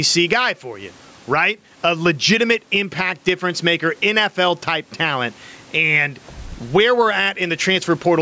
SEC guy for you, right? A legitimate impact difference maker, NFL type talent. And where we're at in the transfer portal